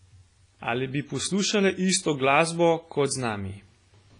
Ali bi poslušale isto glasbo kot z nami?